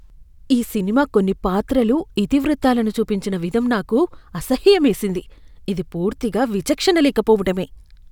ఈ సినిమా కొన్ని పాత్రలు, ఇతివృత్తాలను చూపించిన విధం నాకు అసహ్యమేసింది. ఇది పూర్తిగా విచక్షణ లేకపోవటమే.